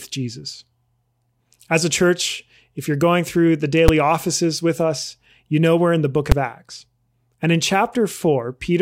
Jesus. As a church, if you're going through the daily offices with us, you know we're in the book of Acts. And in chapter 4, Peter